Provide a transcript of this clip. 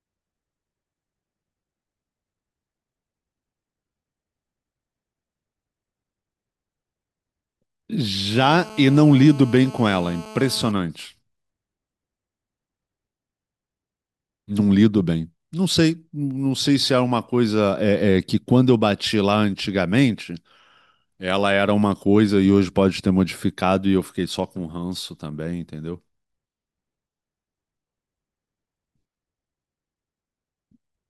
Já e não lido bem com ela. Impressionante. Não lido bem. Não sei, não sei se é uma coisa é, é, que quando eu bati lá antigamente, ela era uma coisa e hoje pode ter modificado e eu fiquei só com ranço também, entendeu?